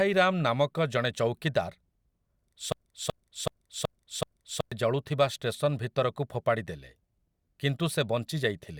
ରାମ୍ ନାମକ ଜଣେ ଚୌକିଦାର, ଜଳୁଥିବା ଷ୍ଟେସନ୍‌ ଭିତରକୁ ଫୋପାଡ଼ିଦେଲେ, କିନ୍ତୁ ସେ ବଞ୍ଚି ଯାଇଥିଲେ ।